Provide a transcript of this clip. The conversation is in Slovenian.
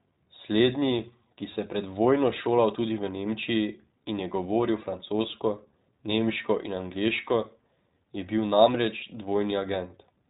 Slednji, ki se je pred vojno šolal tudi v Nemčiji in je govoril francosko, nemško in angleško, je bil namreč dvojni agent.